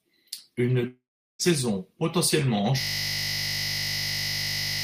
Une saison potentiellement en